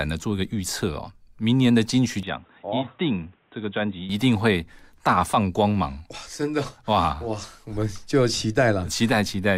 的做一个预测哦，明年的金曲奖一定这个专辑一定会大放光芒。哇，真的！哇哇，我们就期待了，期待期待